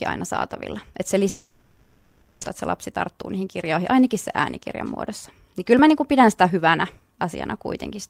aina saatavilla. Et se lisää että se lapsi tarttuu niihin kirjoihin, ainakin se äänikirjan muodossa. Niin kyllä mä niin pidän sitä hyvänä, asiana kuitenkin sitä